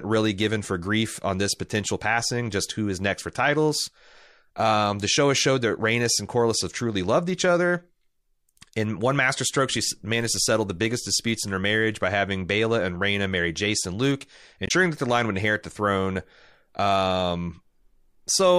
really given for grief on this potential passing, just who is next for titles. Um, the show has showed that Rhaenys and Corlys have truly loved each other. In one masterstroke, she managed to settle the biggest disputes in her marriage by having Baela and Rhaena marry Jason Luke, ensuring that the line would inherit the throne. Um, so